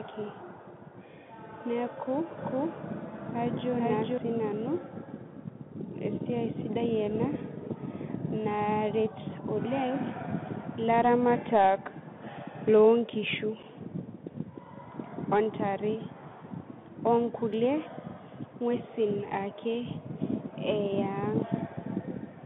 Neeku, kajo naa sinanu, esiai sidai ena naa naret oleng, ilaramatak lonkishu, ontare, onkulie ng'uesin ake eang'.